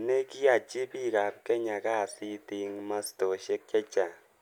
ne kiachi pik ap Kenya kasit ing mastoshek chechang.